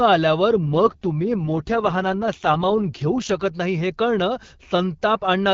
आल्यावर मग तुम्ही मोठ्या वाहनांना सामावून घेऊ शकत नाही हे कळणं संताप आणणारं